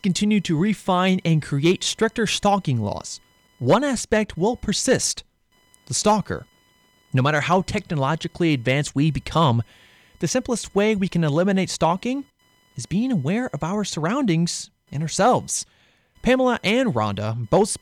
continue to refine and create stricter stalking laws, one aspect will persist the stalker. No matter how technologically advanced we become, the simplest way we can eliminate stalking is being aware of our surroundings and ourselves. Pamela and Rhonda both